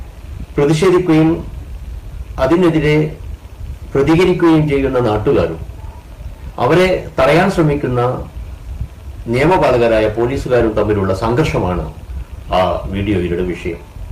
പ്രതിഷേധിക്കുകയും അതിനെതിരെ പ്രതികരിക്കുകയും ചെയ്യുന്ന നാട്ടുകാരും അവരെ തടയാൻ ശ്രമിക്കുന്ന നിയമപാലകരായ പോലീസുകാരും തമ്മിലുള്ള സംഘർഷമാണ് ആ വീഡിയോയിലൂടെ വിഷയം